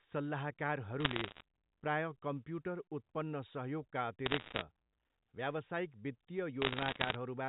सल्लाहकारहरूले प्राय कम्प्युटर उत्पन्न सहयोगका अतिरिक्त व्यावसायिक वित्तीय योजनाकारहरूबाट